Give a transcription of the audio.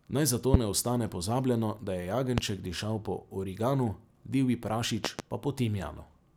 Naj zato ne ostane pozabljeno, da je jagenjček dišal po origanu, divji prašič pa po timijanu.